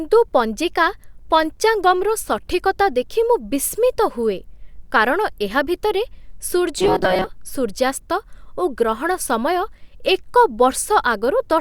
ହିନ୍ଦୁ ପଞ୍ଜିକା 'ପଞ୍ଚାଙ୍ଗମ୍'ର ସଠିକତା ଦେଖି ମୁଁ ବିସ୍ମିତ ହୁଏ, କାରଣ ଏହା ଭିତରେ ସୂର୍ଯ୍ୟୋଦୟ, ସୂର୍ଯ୍ୟାସ୍ତ ଓ ଗ୍ରହଣ ସମୟ ଏକ ବର୍ଷ ଆଗରୁ